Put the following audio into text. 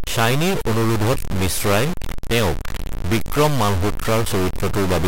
শ্বাইনীৰ অনুৰোধত মিশ্ৰাই তেওঁক বিক্ৰম মালহোত্ৰাৰ চৰিত্ৰটোৰ